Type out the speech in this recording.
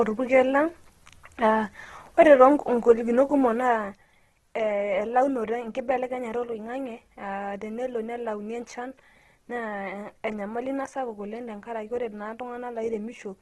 orpukel lang aa ore to nkolikinot kumok naa ee elaunoto enkibelekenyata oloingange aa tenelo nelayuni enchan naa enyamali ina sapuk tenkaraki ore naa iltunganak oiremisho